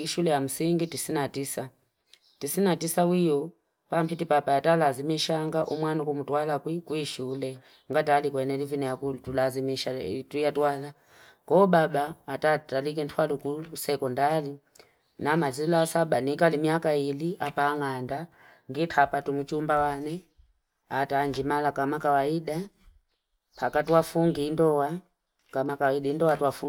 Ya msingi tisina tisa. Tisina tisa uyu. Paampiti papa nata lazimisa nga umwanu kumutuala kui shule. Nga tali kwenye nivini ya kulitu lazimisha. Tui atuala. Kubaba atatalike ntu falu kulitu sekundari. Na mazidi la saba nikari miaka ili. Hapaangaanda. Ngitha patu muchumba wane. Hataa njimala kamaka waide. Pakatuwa fungi indo wa. Kamakawidi indo wa tuafungile